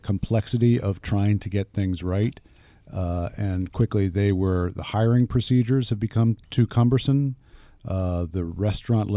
complexity of trying to get things right. Uh, and quickly, they were the hiring procedures have become too cumbersome. Uh, the restaurant